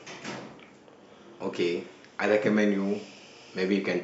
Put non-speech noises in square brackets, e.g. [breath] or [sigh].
[breath]